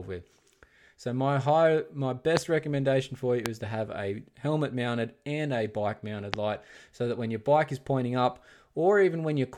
with. So my high my best recommendation for you is to have a helmet mounted and a bike mounted light so that when your bike is pointing up or even when you're